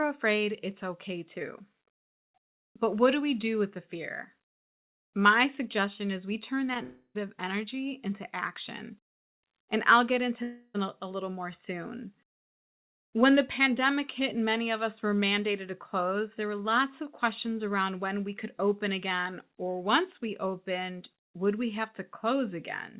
afraid, it's okay too. But what do we do with the fear? My suggestion is we turn that negative energy into action. And I'll get into in a, a little more soon. When the pandemic hit and many of us were mandated to close, there were lots of questions around when we could open again, or once we opened, would we have to close again?